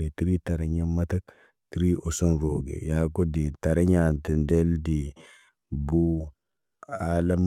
di təri tariɲa matak. Təri osoŋg googe, yaagodi triɲa tendel de. Bo, alam